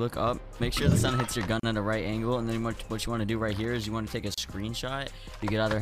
look up, make sure the sun hits your gun at a right angle, and then what, what you want to do right here is you want to take a screenshot. You could either